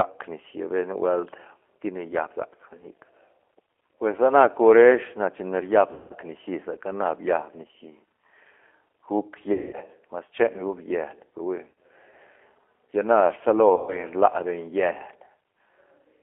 sac nicií habeces nubuelt ti ne llab sac nic na pues sa na coresh na chin riab sac nicií saca na biab nicií guc llel mas chen guc llel pe hui lla na rsalo rla beñ llel